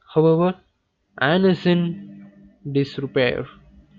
however, and is in disrepair.